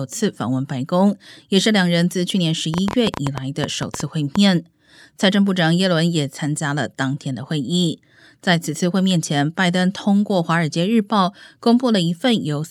次访问白宫，也是两人自去年十一月以来的首次会面。财政部长耶伦也参加了当天的会议。在此次会面前，拜登通过《华尔街日报》公布了一份由